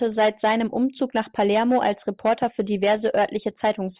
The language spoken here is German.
seit seinem Umzug nach Palermo als Reporter für diverse örtliche